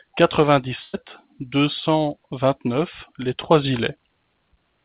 quatre-vingt-dix-sept, deux cent vingt-neuf, Les Trois-Îlets